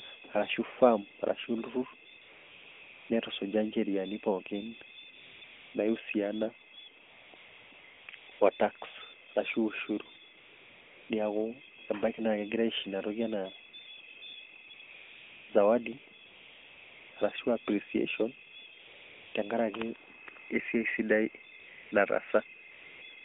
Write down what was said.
arashu farm arashu olturur netusuja icheriani pooki naashiakino o tax neeku ebaki naa kegirai asho ena toki enaa sawadi ashu appreciation esiai sidai naatasa